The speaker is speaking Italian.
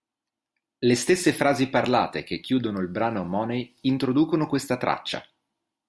Le stesse frasi parlate che chiudono il brano Money introducono questa traccia.